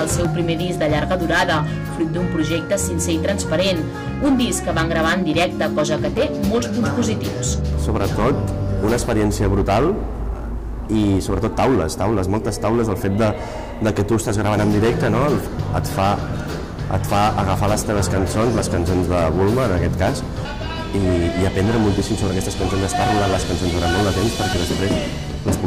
al seu primer disc de llarga durada, fruit d'un projecte sincer i transparent, un disc que van gravar en directe, cosa que té molts punts positius. Sobretot, una experiència brutal i sobretot taules, taules, moltes taules, el fet de, de que tu estàs gravant en directe no? et fa et fa agafar les teves cançons, les cançons de Bulma en aquest cas, i, i aprendre moltíssim sobre aquestes cançons, estar rodant les cançons durant molt de temps perquè després les